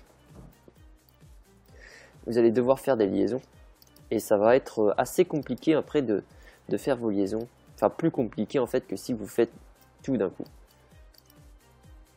Vous allez devoir faire des liaisons et ça va être euh, assez compliqué après de, de faire vos liaisons, enfin plus compliqué en fait que si vous faites tout d'un coup.